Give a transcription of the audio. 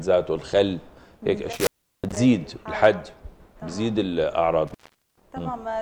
ذاته الخل هيك أشياء بتزيد الحد آه. بتزيد الأعراض تمام